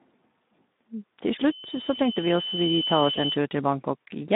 Til slutt så tenkte vi oss vi tar oss en tur til Bangkok igjen.